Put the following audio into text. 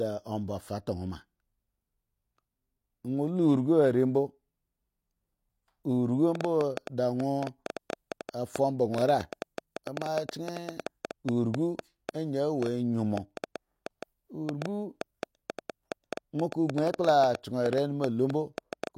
da omba a fa ta won ma won lu urugu arembo urugu mbo da won fa omombba urugu mbo da won fa omba gun ate mochen urugu a wo ayun mo urugu won ka gon ekpla achen are nu mu alu mbo